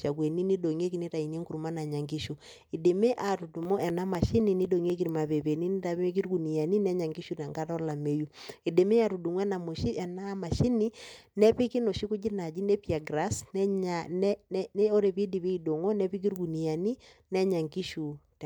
mashakuani neidong'ieki nitayuni enkurma nanya nkishu. Idimi atudumu ena mashini nidong'ieki mapepeni nepiki irkuniani nenya nkishu tenkata olameyu. Idimi atudumu ena mashini nepiki noshi kujit naaji nappier grass, ore pidipi aidong'o nepiki irguniani nenya